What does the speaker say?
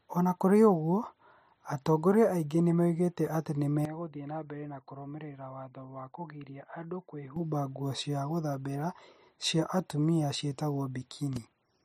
O na kũrĩ ũguo, atongori angĩ nĩ moigire atĩ nĩ megũthiĩ na mbere kũrũmĩrĩra watho wa kũgiria andũ kũhumba nguo cia gũthambĩra cia atumia ciĩtagwo burkini.